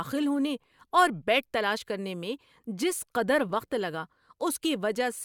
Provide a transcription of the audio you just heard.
داخل ہونے اور بیڈ تلاش کرنے میں جس قدر وقت لگا، اس کی وجہ